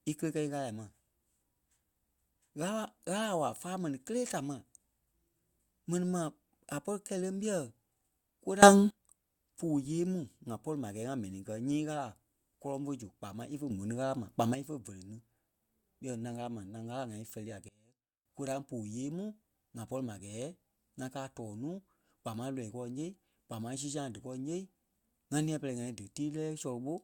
íkili kɛ́ í Ɣâla mai. Ɣâla, Ɣâla a wa fàa mɛni kèlee da ma Mɛnii ma a pɔri kɛ́ leŋ ɓîɛ kóraŋ puu yêei mu ŋa pɔri ma a gɛɛ ŋa mɛni ŋí kɛ nyii Ɣâla kɔ́lɔŋ fé zu kpaa máŋ ífe mó tí Ɣâla mai, kpaa máŋ ífe fɛli ni ɓîɛ ńâŋ Ɣâla ma, ńâŋ Ɣâla ŋa ífɛli a gɛɛ koraŋ puu yée-mu ŋa pɔri ma a gɛɛ ŋa káa a tɔɔ nuu kpaa máŋ lɔ́ii kɔɔ ńyêei, kpaa máŋ sii sɛŋ dí kɔɔ ńyêei ŋa nîa-pɛlɛɛ-ŋai dítii lɛ́lɛ sɔlɔ ɓo,